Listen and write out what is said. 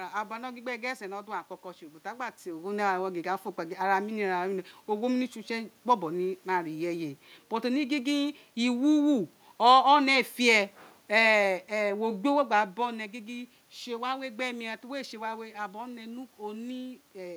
ara irabobo awa gin gbe esen no don aghan ti a gba te ogho ni aghan ewo wé o ka gin ara mi ni ara mi ni, ogho né sé use bobo ni ara irẹyé ubo té mi ri gingin iwuwu one éè fe uwo wo gbé gba baone gingin sé wa wé gbe mi ira ti uwo sé wa we ira bobo one ne